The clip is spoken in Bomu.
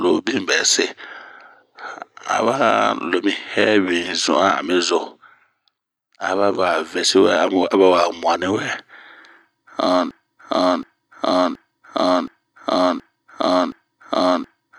lobin bɛ se. Aba lo mi vɛɛ bin zuan ami zo, aba wa vɛsiwɛ.